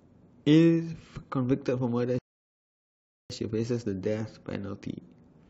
if convicted of murder she faces the death penalty